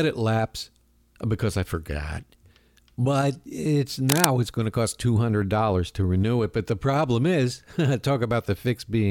it lapse because I forgot. But it's now it's going to cost $200 to renew it. But the problem is, talk about the fix being